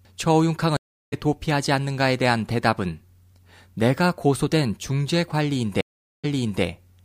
저우융캉은 도피하지 않는가에 대한 대답은 내가 고소된 중재 관리인데